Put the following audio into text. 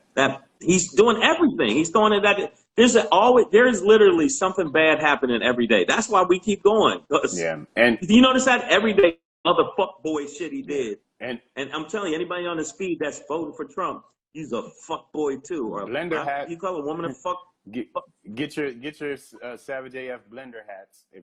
That he's doing everything. He's throwing it that there's always there's literally something bad happening every day. That's why we keep going. Yeah, and you notice that every day other fuck boy shit he did. And and I'm telling you, anybody on the speed that's voting for Trump, he's a fuck boy too. Or Blender I, had you call a woman a fuck. Get your get your uh, Savage AF blender hats if